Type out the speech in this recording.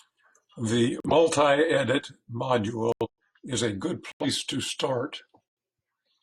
The multi-edit module is a good place to start.